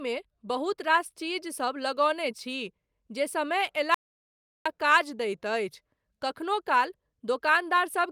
बहुत रास चीजसब लगौने छी जे समय अयला काज दैत अछि, कखनो काल दोकानदारसबकेँ